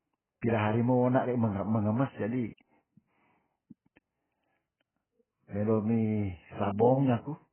pira hari mo wena lei menga mengemes jadi medomi sabong nyaku